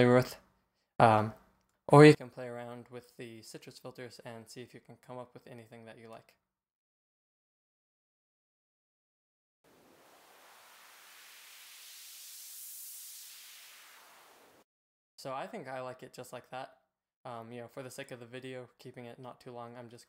with. Um, or you can play around with the Sytrus filters and see if you can come up with anything that you like. So I think I like it just like that. Um, you know, for the sake of the video, keeping it not too long, I'm just